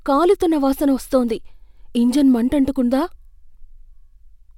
కాలుతున్న వాసన వస్తోంది. ఇంజిన్ మంటంటుకుందా?